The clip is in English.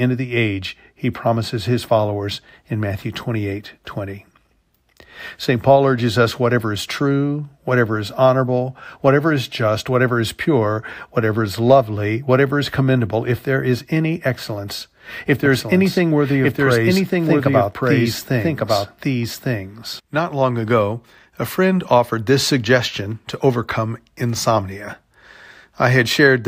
end of the age, he promises his followers in Matthew 28:20. 20. St. Paul urges us whatever is true, whatever is honorable, whatever is just, whatever is pure, whatever is lovely, whatever is commendable, if there is any excellence, if there is anything worthy of praise, think about these things. Not long ago, a friend offered this suggestion to overcome insomnia. I had shared